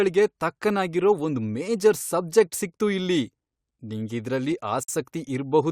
ತಕ್ಕನಾಗಿರೋ ಒಂದ್ major subject ಸಿಕ್ತು ಇಲ್ಲಿ! ನಿಂಗಿದ್ರಲ್ಲಿ ಆಸಕ್ತಿ ಇರ್ಬಹುದು,